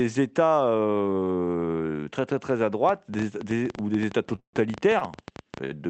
États euh, très très très à droite ou des États totalitaires, peut-être de gauche